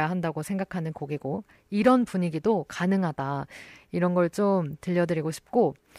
한다고 생각하는 곡이고 이런 분위기도 가능하다 이런 걸 좀 들려드리고 싶고